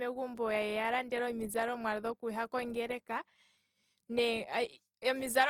megumbo iizalomwa yokuha kongeleka, omizalomwa